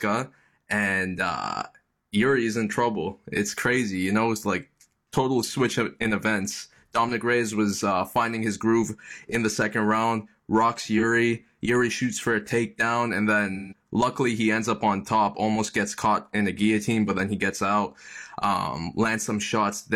and uh, is in trouble. It's crazy, you know. It's like total switch in events. Dominic Reyes was uh, finding his groove in the second round. Rocks Yuri. Yuri shoots for a takedown, and then luckily he ends up on top. Almost gets caught in a guillotine, but then he gets out. Um, lands some shots